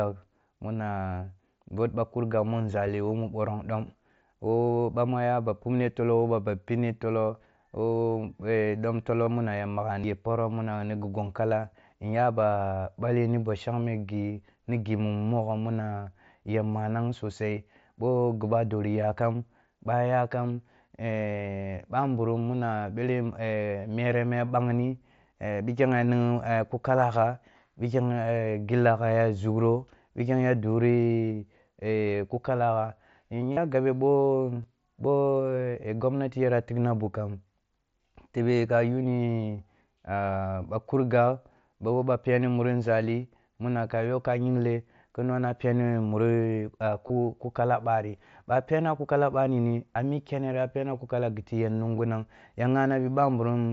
gagh no na, muna kur gagh mun nȝali wo borum ɗom, wo bamu a ya ba pupne tolo wo ba ba pinne tolo, wo dom tolo mu magha yo poroh muna gi bom kala, nya ba bale ni ba shangme ghi, ni ghi mimogho muna ya manang sosai, bo ghi badori yakami bo yakam bamburum muna ɓele mere muah ɓangni, pikhem a ning takala gha, pikhem gillagha ya sukwo, pikhem ya duri ku kalagha, nyagabe bo gomnati yara tighna bugh kam tebe ka yuni ba kur gas, wo ba peni muri nȝali, mini ka yo ka yingle, ki nona peni muri kuh kala bari, bo a pene kuh kala ɓani ni, a mi kenen a peni kunkala ghi ti ya nungunang, ya nhani bamburum